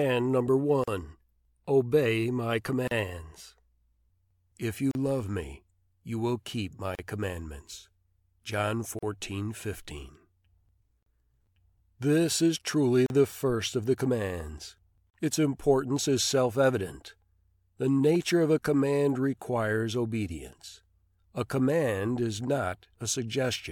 Command number one Obey my commands. If you love me, you will keep my commandments. John 14 15. This is truly the first of the commands. Its importance is self evident. The nature of a command requires obedience. A command is not a suggestion.